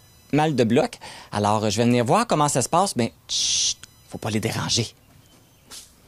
Mal de bloc. Alors, je vais venir voir comment ça se passe, mais chut, faut pas les déranger.